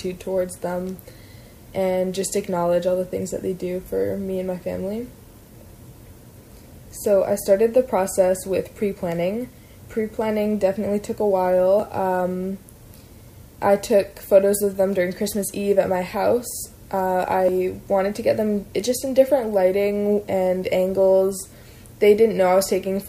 towards them and just acknowledge all the things that they do for me and my family. So I started the process with pre planning. Pre planning definitely took a while. Um, I took photos of them during Christmas Eve at my house. Uh, I wanted to get them just in different lighting and angles. They didn't know I was taking